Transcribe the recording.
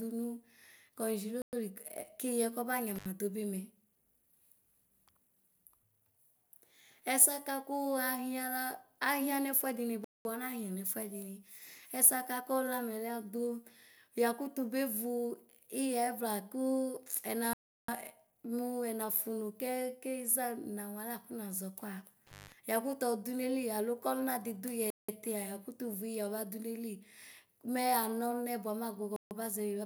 yɔdunuu kɔŋzelo liɛɛ kɩɣɛ kɔba nyamadu bimɛ. Ɛsɛa ka kuɛ ahiala ahia nɛfuɛdinu bua anɛhia nɛfuɛdinu. Ɛsɛaka kɔlɛamɛ la du yakutu bevu iɣevla ku ɛna muu ɛnaƒunu kɛ keʒa na mualɛ kunaʒɔ koa yakutu ɔdu neli, alo kɔluna diduyɛ tia yekutu vuɩɣa badu neli, mɛ anɔlunɛ bamagbugbɔ baʒɛvi